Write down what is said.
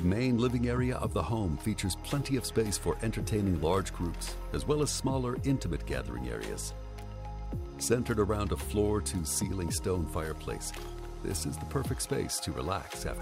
main living area of the home features plenty of space for entertaining large groups, as well as smaller, intimate gathering areas centered around a floor to ceiling stone fireplace. This is the perfect space to relax after